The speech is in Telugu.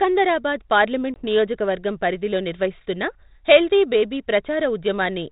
సికందరాబాద పార్లమెంట్ నియోజకవర్గం పరిధిలో నిర్వహిస్తున్న హెల్దీ బేబీ ప్రచార ఉద్యమాన్ని